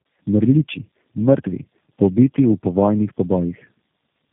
Mrliči, mrtvi, pobiti v povojnih pobojih!